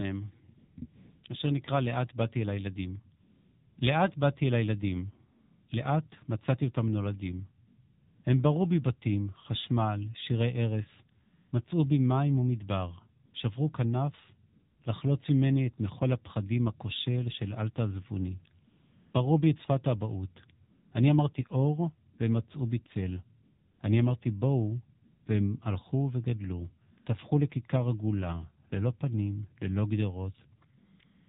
מהם, אשר נקרא "לאט באתי אל הילדים". לאט באתי אל הילדים, לאט מצאתי אותם נולדים. הם ברו בי בתים, חשמל, שירי ערש, מצאו בי מים ומדבר, שברו כנף לחלוץ ממני את מחול הפחדים הכושל של אל תעזבוני. פרעו בי את שפת האבהות. אני אמרתי אור, והם מצאו בי צל. אני אמרתי בואו, והם הלכו וגדלו. טפחו לכיכר עגולה, ללא פנים, ללא גדרות.